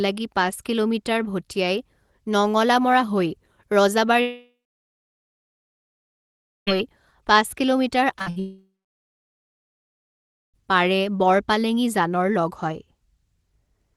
লাগি পাঁচ কিলোমিটাৰ ভটিয়াই নঙলামৰা হৈ ৰজাবাৰীত হৈ পাঁচ কিলোমিটাৰ আহি পাৰে বৰ পালেঙী জানৰ লগ হয়।